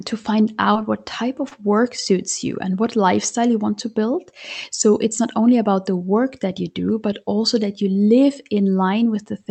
to find out what type of work suits you and what lifestyle you want to build. So it's not only about the work that you do, but also that you live in line with the